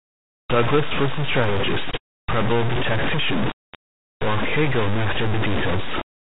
Douglas was the strategist, Prebble the tactician, while Caygill mastered the details.